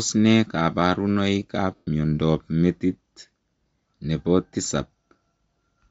ne kabarunoik ap miondoop metiit nepoo tisaap?